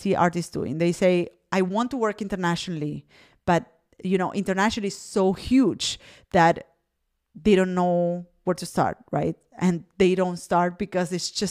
see artists doing. They say, I want to work internationally, but you know, internationally is so huge that they don't know where to start, right? And they don't start because it's just